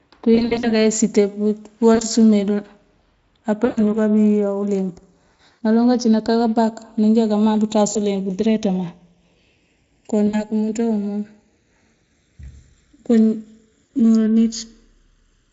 këwín najá kayá site pëwaţës ume dul apëre dúka biyá uleemp. Naloŋ kací naká kábak najá kayá pëţas uleemp direktëmaŋ konak umënţa wuŋ ko nooraniţ.